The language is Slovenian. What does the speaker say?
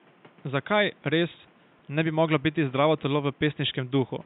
Zakaj, res, ne bi moglo biti zdravo telo v pesniškem duhu?